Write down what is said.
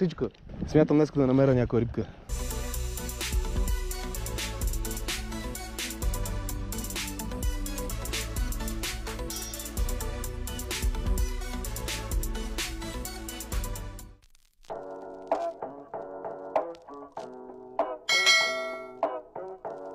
всичко. Смятам днеска да намеря някоя рибка.